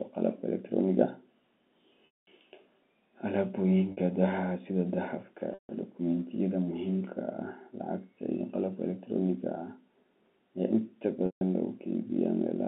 qalabka elektaroonigga ah ayaa inta badan lagu keydiyaa meelaha